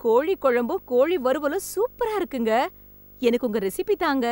கோழிக்குழம்பும், கோழி வறுவலும் சூப்பரா இருக்குங்க... எனக்கு உங்க ரெசிபி தாங்க.